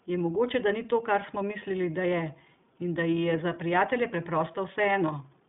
Je mogoče, da ni to, kar smo mislili, da je, in da ji je za prijatelje preprosto vseeno?